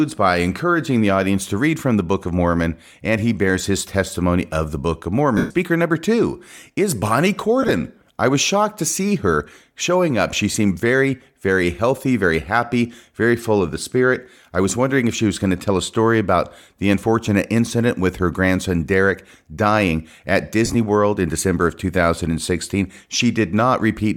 by encouraging the audience to read from the Book of Mormon, and he bears his testimony of the Book of Mormon. Speaker number two is Bonnie Cordon. I was shocked to see her showing up. She seemed very, very healthy, very happy, very full of the spirit. I was wondering if she was going to tell a story about the unfortunate incident with her grandson Derek dying at Disney World in December of 2016. She did not repeat,